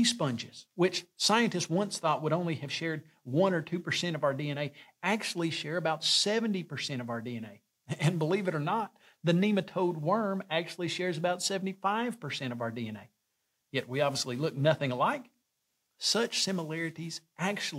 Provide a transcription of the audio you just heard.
sponges, which scientists once thought would only have shared 1 or 2% of our DNA, actually share about 70% of our DNA. And believe it or not, the nematode worm actually shares about 75% of our DNA. Yet we obviously look nothing alike such similarities actually